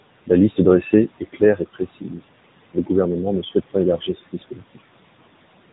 La liste dressée est claire et précise ; le Gouvernement ne souhaite pas élargir ce dispositif.